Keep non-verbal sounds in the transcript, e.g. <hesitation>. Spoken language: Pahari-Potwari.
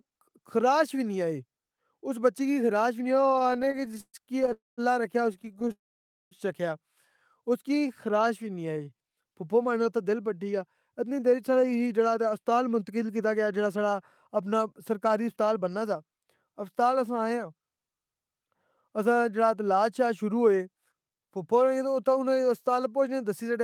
تک خراش وی نی آئی۔ اس بچی کی خراش وی نی آئی، او آخنے کے جس کی اللہ رکھیا اس کس چکھایا، اس کی خراش وی نی آئی، پھپو ساڑی نا تے دل مٹتی گیا۔ ااتنی دیری اے جیڑا ای ہسپتال منتقل کیتا گیا۔ جیڑا ساڑا سرکاری ہسپتال بننا سا۔ ہسپتال اسساں آیا آں <hesitation> اسساں جیڑا علاج شاج شروع ہوئے، پھپو کی اتھاں اننے، ھسپتال پہنچنے دسسی شوریا